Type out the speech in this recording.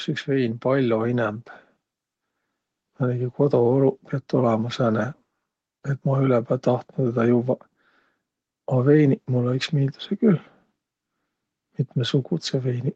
iks vein pall'o inämb. Määnegi kodooluq piät olõma sääne, et ma tedä ülepää tahtnuq juvvaq, a veiniq mullõ iks miildüseq külh, mitmõsugudsõq veiniq,